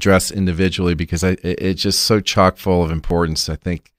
address individually because I, it, it's just so chock full of importance. I think